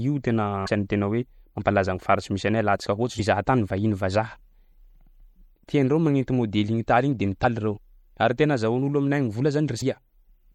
io tena anisan'ny tena hoe mampalaza ny faritsy misy anay alantsika ohatsy mpizahan-tany vahiny vazaha, tiandreo magnenty môdely iny taly iny de mitaly reo. Ary tena azahoan'olo amignay vola zany resaky fitalia.